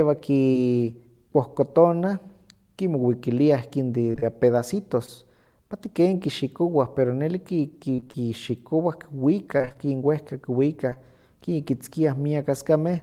kikohkotona, kimowikiliah ihkin de- dea pedacitos, mati ken kixikowa pero neli ki- ki- kixikowah kiwikah ihkin wehka kiwikah kikitzkiah miak askameh